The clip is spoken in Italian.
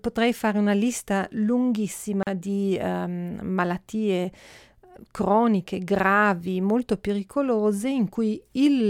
potrei fare una lista lunghissima di um, malattie croniche, gravi, molto pericolose in cui il